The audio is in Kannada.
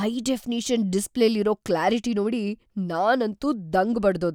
ಹೈ-ಡೆಫಿನಿಷನ್ ಡಿಸ್ಪ್ಲೇಲಿರೋ ಕ್ಲ್ಯಾರಿಟಿ ನೋಡಿ ನಾನಂತೂ ದಂಗ್‌ ಬಡ್ದ್‌ಹೋದೆ.